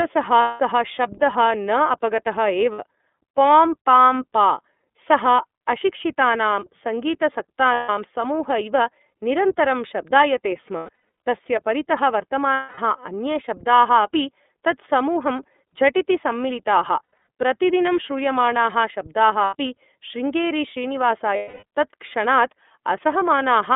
शिरसः सः शब्दः न अपगतः एव। पोम्! पाम्! पा..! सः अशिक्षितानां सङ्गीतासक्तानां समूह इव निरन्तरं शब्दायते स्म। तस्य परितः वर्तमानाः अन्ये शब्दाः अपि तत्समूहं झटिति सम्मिलिताः। प्रतिदिनं श्रूयमाणाः शब्दाः अपि, शृङ्गेरी श्रीनिवासाय, तत्क्षणात् असहमानाः